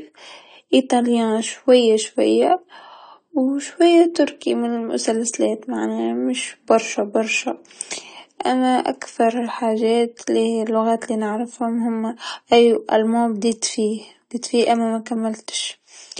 إيطالي شويا شويا و شويا تركي من المسلسلات معناه مش برشا برشا، أما أكثر الحاجات لهي اللغات لنعرفهم هوما أي و ألماني بديت فيه ، بديت فيه أما مكملتش،